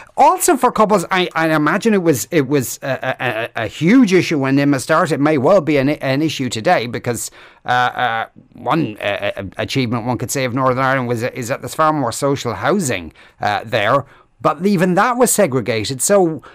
Also for couples, I, I imagine it was it was a, a, a huge issue when NIMMA started. It may well be an, an issue today because uh, uh, one uh, uh, achievement one could say of Northern Ireland was is that there's far more social housing uh, there, but even that was segregated. So